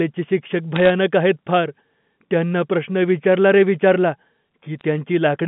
कलेचे शिक्षक भयानक आहेत फार. त्यांना प्रश्न विचारला रे विचारला की त्यांची लाकडी